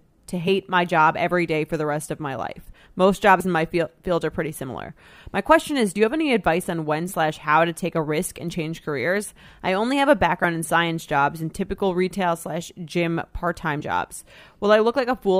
to hate my job every day for the rest of my life. Most jobs in my field are pretty similar. My question is Do you have any advice on when slash how to take a risk and change careers? I only have a background in science jobs and typical retail slash gym part time jobs. Will I look like a fool